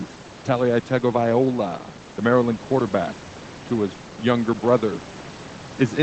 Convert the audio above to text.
Taulia Tagovailoa, the Maryland quarterback, Tua's younger brother, is in